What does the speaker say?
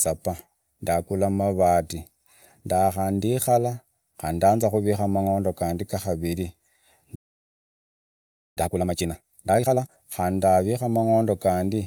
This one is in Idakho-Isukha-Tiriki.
saba ndaqula mavati, nda ndikhala khandi ndaanza khurikha mang’ondo gandi ga kariri niingula machina, ndiikhala khandi niimbika mang'ondo gandi